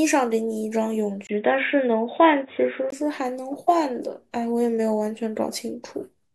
上给你一张永居，但是能换其实是还能换的。哎，我也没有完全搞清楚。